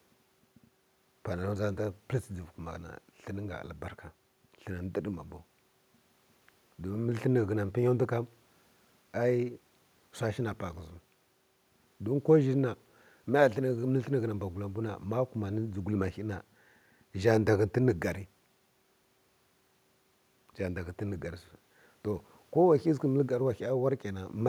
pana rə dʒa dʒa dʒəvə kuma ha hən nga albarka hən ndər mama bow don mdi hən bə ghə na pənyi ndw kamai wsa shi na pa ghə ziw don ko zhi na ma hə məi hən məl hən rə ghə na mbw gula mbw na ma kuman dʒigulm ma va ghə nu zha nda ghətən rə gar zha nda ghərən rə gar to ko wa ghə səkə məl gar wa ghə warke na ma